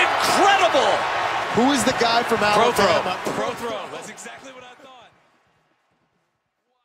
incredible. Who is the guy from Alabama? Pro throw. Pro throw. That's exactly what I thought. wow.